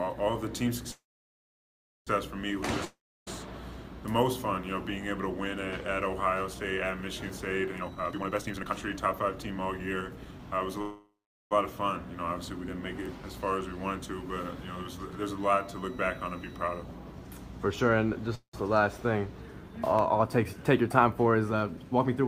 all, all the team success for me was just most, the most fun. You know, being able to win at, at Ohio State, at Michigan State, and, you know, uh, be one of the best teams in the country, top five team all year. Uh, it was a lot of fun. You know, obviously we didn't make it as far as we wanted to, but you know, there's there's a lot to look back on and be proud of. For sure, and just the last thing all, all take, take your time for is uh, walk me through